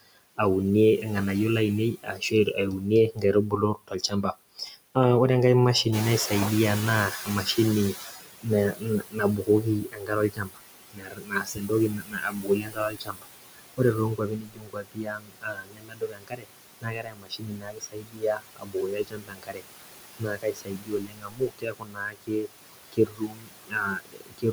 aunie inkaitubulu tolchamba ,ore engae mashini naisaidia naa emashini nabukoki enkare olchamba, ore toonkwapi naaijo nkunaang' nemedupa enkare naa keetae emashi nikisaidia abukoki olchamba enkare, naa kaisaidia oleng' amu keeku ketum